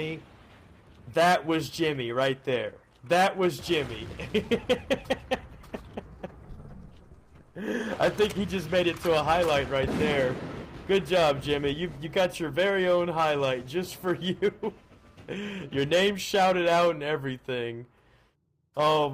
that was Jimmy right there. That was Jimmy. I think he just made it to a highlight right there. Good job, Jimmy. You you got your very own highlight just for you. your name shouted out and everything. Oh